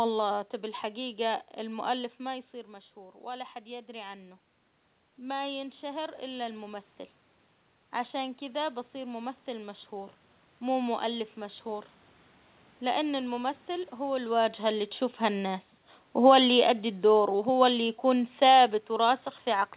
والله تبي الحقيقة، المؤلف ما يصير مشهور، ولا أحد يدري عنه، ما ينشهر إلا الممثل، عشان كذا بصيرممثل مشهور، مومؤلف مشهور، لإن الممثل هو الواجهة اللي تشوفها الناس، وهو اللي يؤدي الدور، وهو اللي يكون ثابت وراسخ في عقل